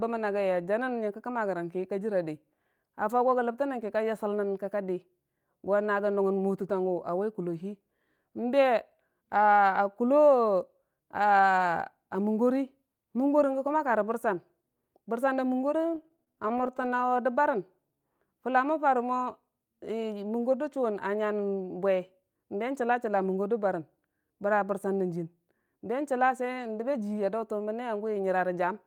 bəmməna gai a jannən gyər kə kəmma rəgəng ki ka jir dii, a Fau go gə ləbtənən ki kəka yasəlnən kəka dii, go na gə nuigən mwotətangu a waic kuloyi, n'be a kullo a muggori, muggori gə kuma karə bɨrban, bɨrban da muggorən a murtənna də barən, Fulla mən fara mo hi muggor də chuwun a nyanən bwe, n'be chilla chilla muggor də barən, bəra bɨran da jiyən, n'be chilla se dəbbe jii a dautən bənne hanguwi yəra rə jam,